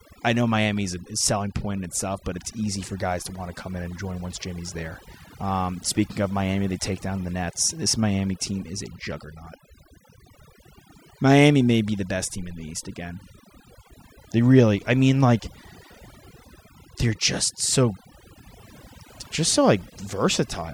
I know Miami's a selling point in itself, but it's easy for guys to want to come in and join once Jimmy's there. Um, speaking of Miami, they take down the Nets. This Miami team is a juggernaut. Miami may be the best team in the East again. They really, I mean, like, they're just so, just so, like, versatile